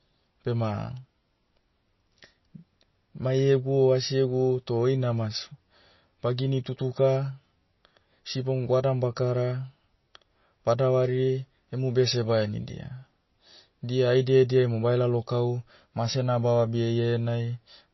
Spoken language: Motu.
Bema, mai egu o asi egu toh oina mas, bagini tutuka, sibom goadam bakara, badavari, emu bese bahenidia. Dia haidia ediai mo bahelalokau, masena bavabia ienai,